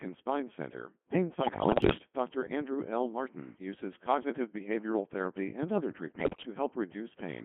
and Spine Center. Pain psychologist Dr. Andrew L. Martin uses cognitive behavioral therapy and other treatments to help reduce pain.